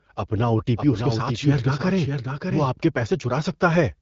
اپنا O T P اس کے ساتھ شیئر نہ کریں۔ وہ آپ کے پیسے چرا سکتا ہے۔